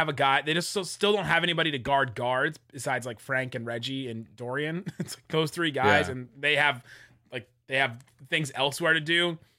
a guy. They just still don't have anybody to guard guards besides like Frank and Reggie and Dorian. It's like those three guys, yeah. and they have like they have things elsewhere to do.